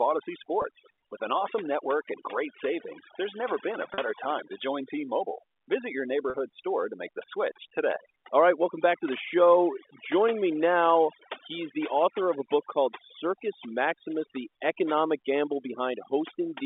Audacy Sports. With an awesome network and great savings, there's never been a better time to join T Mobile. Visit your neighborhood store to make the switch today. All right, welcome back to the show. Joining me now, he's the author of a book called Circus Maximus The Economic Gamble Behind Hosting